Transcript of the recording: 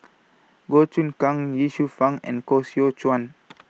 Goh Choon Kang Ye Shufang and Koh Seow Chuan